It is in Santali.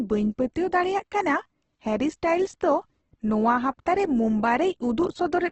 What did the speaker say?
ᱵᱟᱹᱧ ᱯᱟᱹᱛᱭᱟᱹᱣ ᱫᱟᱲᱮᱭᱟᱜ ᱠᱟᱱᱟ ᱦᱮᱨᱤ ᱥᱴᱟᱭᱤᱞᱥ ᱫᱚ ᱱᱚᱣᱟ ᱦᱟᱯᱛᱟᱨᱮ ᱢᱩᱢᱵᱟᱭ ᱨᱮᱭ ᱩᱫᱩᱜ ᱥᱚᱫᱚᱨᱮᱫ